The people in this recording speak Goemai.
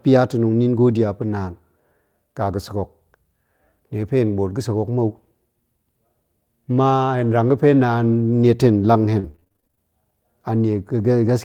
pia ta̱ hen ɗe nin godiya pa̱ naan ƙa ga̱sek hok, nie ga̱ pe hen ɓoot ga̱sek hok mou, ma hen rang ga̱ fe naan niet hen, lang hen anie gasiya